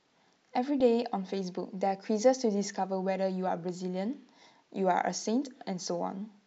every day on Facebook there are quizzes to discover whether you are Brazilian you are A saint and so on